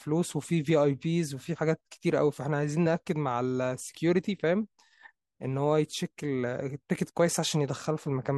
فلوس وفي في اي بيز وفي حاجات كتير قوي فاحنا عايزين ناكد مع السكيورتي فاهم ان هو يتشيك ال- التيكت كويس عشان يدخله في المكان